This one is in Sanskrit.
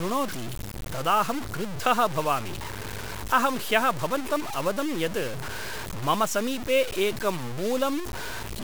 श्रुणोति तदाहं क्रुद्धः भवामि, अहं ह्यः भवन्तं अवदं यत् मम समीपे एकं मूलं